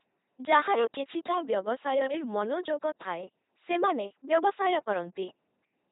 ଯାହାର କିଛିଟା ବ୍ୟବସାୟରେ ମନୋଯୋଗ ଥାଏ, ସେମାନେ ବ୍ୟବସାୟ କରନ୍ତି ।